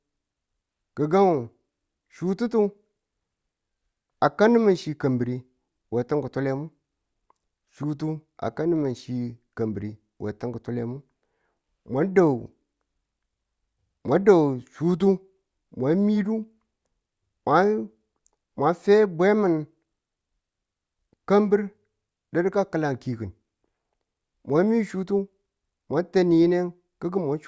Gi̱gang, chuututu a kan nimin chi kambi̱re we tim ki̱tulem chuutu a ka nimin chi kambɪre a tim lo ki̱tule nu. Mwa da chutu mwa midu ma fe bwe min kambar wu ka ki̱la kiku mwa fek chutu mwa tane yineng mwa